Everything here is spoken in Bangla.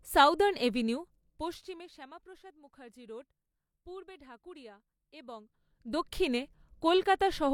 সাউদার্ন অ্যাভিনিউ, পশ্চিমে শ্যামাপ্রসাদ মুখার্জি রোড, পূর্বে ঢাকুরিয়া এবং দক্ষিণে কলকাতা